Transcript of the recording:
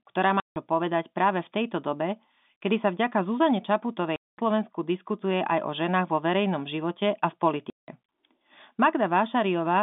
ktorá má čo povedať práve v tejto dobe, kedy sa vďaka Zuzane Čaputovej Slovensku diskutuje aj o ženách vo verejnom živote a v politike. Magda Vášariová